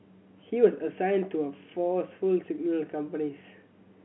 he was assigned to a Force Signals companies